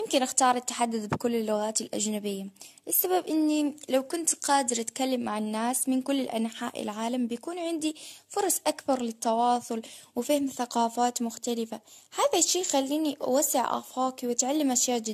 يمكن أختار التحدث بكل اللغات الأجنبية، السبب إني لو كنت قادر أتكلم مع الناس من كل أنحاء العالم، بيكون عندي فرص أكثر للتواصل وفهم ثقافات مختلفة، هذا الشي يخليني أوسع أفاق وتعلم أشياء